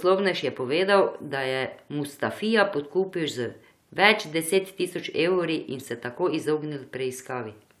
poslovnež je povedal, da je Mustafija podkupil z več deset tisoč evri in se tako izognil preiskavi.